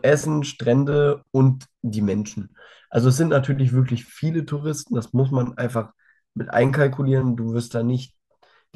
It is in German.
Essen, Strände und die Menschen. Also es sind natürlich wirklich viele Touristen, das muss man einfach mit einkalkulieren. Du wirst da nicht